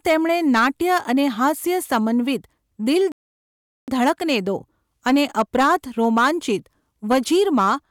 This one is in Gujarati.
તેમણે નાટ્ય અને હાસ્ય સમન્વિત 'દિલ ધડકને દો' અને અપરાધ રોમાંચિત 'વજીર'માં